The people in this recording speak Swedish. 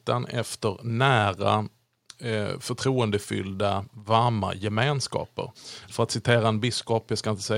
efter nära eh, förtroendefyllda, varma gemenskaper. För att citera en biskop, jag ska inte säga